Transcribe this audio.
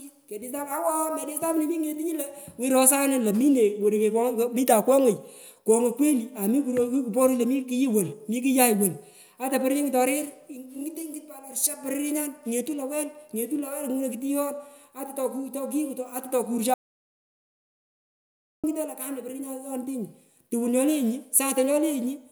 ikedistapunanu awo medistapunu nying mi ngetungi lo wi rosanu lo mine wolu mitan kwoghoi kwaghoi kweli amiku mikuporanyi lo mi kuyu wolu kwoghoi kwaghoi kweli amiku mikuporanyi lo mi kuyu wolu mi kuyai wolu ata poroyengu torir mitenyi ngut pat lo shap pororyenyan ngetu ngetu lawei ngunoi katighon ata to tokurshan ingutony lo kamne pororyenyan tuwun nyolenyu satun choleeye chu